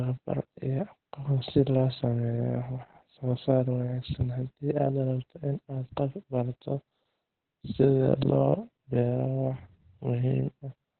tababar iyo aqoon si loo sameeyo waxsoosaar wanaagsan. Haddii aad rabto inaad qof barato sida loo beero, waxaa muhiim ah